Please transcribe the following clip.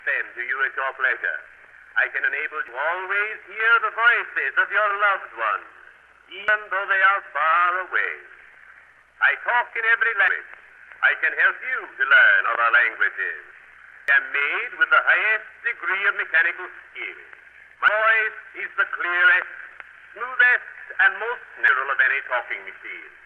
them to you at your pleasure. I can enable to always hear the voices of your loved ones, even though they are far away. I talk in every language. I can help you to learn other languages. am made with the highest degree of mechanical skill. My voice is the clearest, smoothest, and most natural of any talking machine.